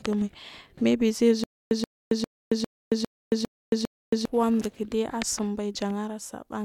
azugumai me be zaizo Kukuwa ɗukude asinbai jan ase